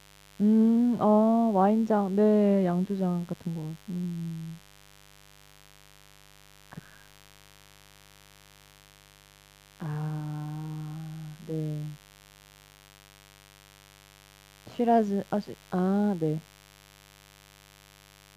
음, 어, 와인장, 네, 양조장 같은 거. 음. 아, 네. 시라즈, 아, 시, 아, 네.